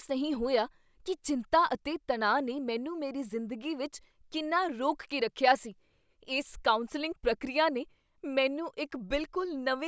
ਨਹੀਂ ਹੋਇਆ ਕੀ ਚਿੰਤਾ ਅਤੇ ਤਣਾਅ ਨੇ ਮੈਨੂੰ ਮੇਰੀ ਜ਼ਿੰਦਗੀ ਵਿੱਚ ਕਿੰਨਾ ਰੋਕ ਕੇ ਰੱਖਿਆ ਸੀ। ਇਸ ਕਾਉਂਸਲਿੰਗ ਪ੍ਰਕਿਰਿਆ ਨੇ ਮੈਨੂੰ ਇੱਕ ਬਿਲਕੁਲ ਨਵੇਂ